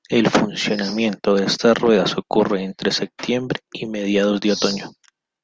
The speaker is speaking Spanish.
El funcionamiento de estas ruedas ocurre entre septiembre y mediados de otoño.